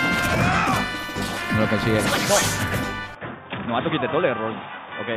No lo consigue. No, toquito todo el error. Ok.